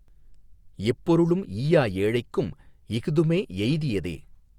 எப்பொருளும் ஈயா ஏழைக்கும் இஃதுமே எய்தியதே!